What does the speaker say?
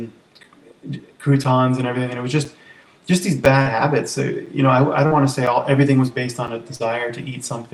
croutons and everything, and it was just just these bad habits. So, you know, I, I don't want to say all everything was based on a desire to eat something